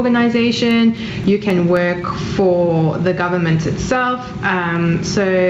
organization. You can work for the government itself. Um, so